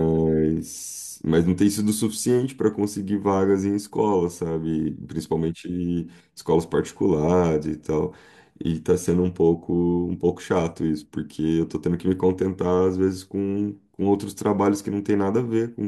mas, mas não tem sido suficiente para conseguir vagas em escolas, sabe? Principalmente escolas particulares e tal. E tá sendo um pouco, um pouco chato isso, porque eu tô tendo que me contentar, às vezes, com, com outros trabalhos que não tem nada a ver com o